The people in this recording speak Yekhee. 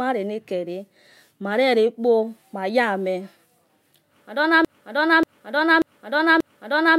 omalanakere. marole kpo. mayame. and ona ame laduofio.